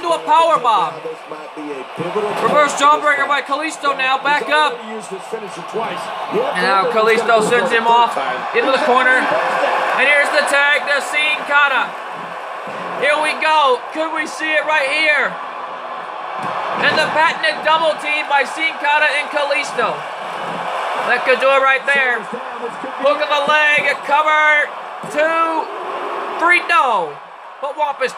a power bomb. Reverse jawbreaker by Kalisto now, back up. And now Kalisto sends him off into the corner. And here's the tag to Sin Cara. Here we go. Could we see it right here? And the patented double team by Sin Cara and Kalisto. That could do it right there. Hook of the leg, a cover, two, three, no. But Wampus